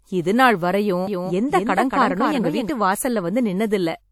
இது நாள் வரையும் எந்த கடன்காரனும் எங்க வீட்டு வாசல்ல வந்து நின்னது இல்லை.